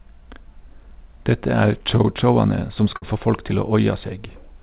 Dette er chow-chowane som skal få folk til å oia seg.